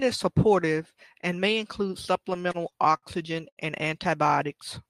is supportive and may include supplemental oxygen and antibiotics.